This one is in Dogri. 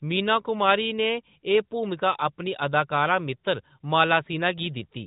मीना कुमारी ने एह्‌‌ भूमका अपनी अदाकारा मित्तर माला सिन्हा गी दित्ती।